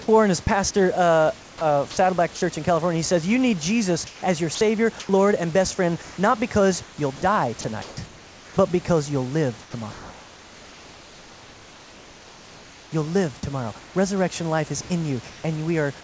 Warren is pastor uh, of Saddleback Church in California. He says, You need Jesus as your Savior, Lord, and best friend, not because you'll die tonight, but because you'll live tomorrow. You'll live tomorrow. Resurrection life is in you, and we are